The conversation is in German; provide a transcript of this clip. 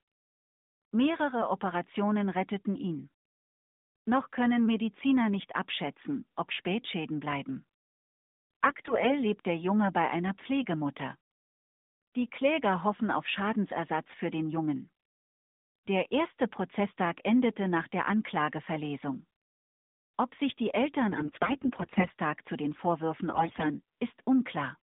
Mehrere Operationen retteten ihn. Noch können Mediziner nicht abschätzen, ob Spätschäden bleiben. Aktuell lebt der Junge bei einer Pflegemutter. Die Kläger hoffen auf Schadensersatz für den Jungen. Der erste Prozesstag endete nach der Anklageverlesung. Ob sich die Eltern am zweiten Prozesstag zu den Vorwürfen äußern, ist unklar.